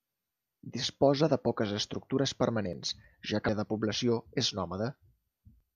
Disposa de poques estructures permanents, ja que majoria de població és nòmada.